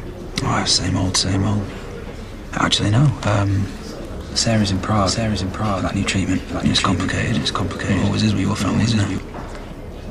Oh, same old, same old. Actually, no. Um, Sarah's in Prague for that new treatment, and it's complicated. It always is with your family, isn't it?